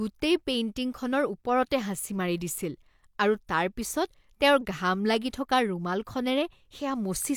গোটেই পেইণ্টিংখনৰ ওপৰতে হাঁচি মাৰি দিছিল আৰু তাৰপিছত তেওঁৰ ঘাম লাগি থকা ৰুমালখনেৰে সেয়া